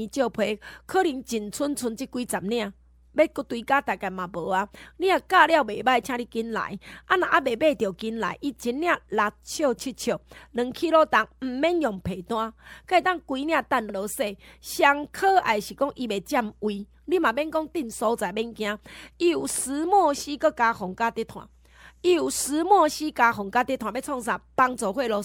照皮，可能仅剩剩即几十领。要搁对家大概嘛无啊？你若教了袂歹，请你紧来。啊，若啊袂买着紧来。伊一领六尺七尺，两起落重，毋免用被单。佮会当几领单落细，上可爱是讲伊袂占位，你嘛免讲定所在，免惊。伊有石墨烯，佮加皇家地毯。有石墨烯加红加铁团要创啥？帮助血罗